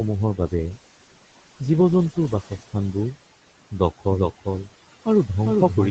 বাবে জীৱ-জন্তুৰ বাসস্থানবোৰ দখল আৰু ধ্বংস কৰিছে।